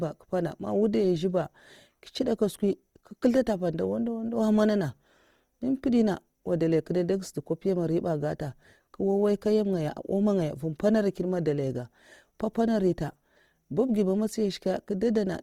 kè mpèn a babgi matsi sa nskè ndè